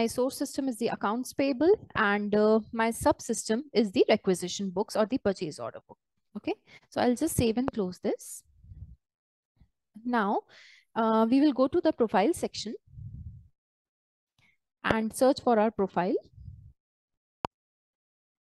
source system is the accounts payable and uh, my subsystem is the requisition books or the purchase order book. Okay, so I'll just save and close this. Now, uh, we will go to the profile section and search for our profile.